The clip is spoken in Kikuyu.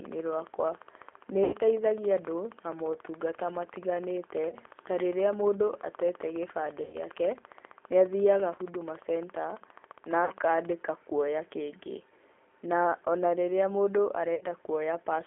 rwakwa. Nĩ ĩteithagia andũ na maũtungata matiganĩte, ta rĩrĩa mũndũ atete gĩbandĩ gĩake, nĩ athiaga Huduma center na akandĩka kuoya kĩngĩ. Na ona rĩrĩa mũndũ arenda kũoya